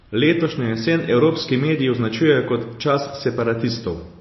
Letošnjo jesen evropski mediji označujejo kot čas separatistov.